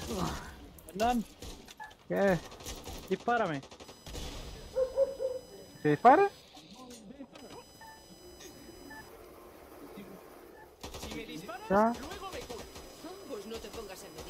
¿Qué? Dispárame. ¿Se dispara? ¿Ah? Pues no te pongas en